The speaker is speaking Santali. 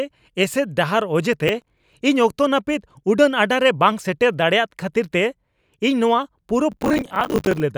ᱮᱥᱮᱫ ᱰᱟᱦᱟᱨ ᱚᱡᱮᱛᱮ ᱤᱧ ᱚᱠᱛᱚ ᱱᱟᱹᱯᱤᱛ ᱩᱰᱟᱹᱱᱼᱟᱰᱟᱨᱮ ᱵᱟᱝ ᱥᱮᱴᱮᱨ ᱫᱟᱲᱮᱭᱟᱠᱟᱫ ᱠᱷᱟᱹᱛᱤᱨᱛᱮ ᱤᱧ ᱱᱚᱶᱟ ᱯᱩᱨᱟᱹᱼᱯᱩᱨᱤᱧ ᱟᱫ ᱩᱛᱟᱹᱨ ᱞᱮᱫᱟ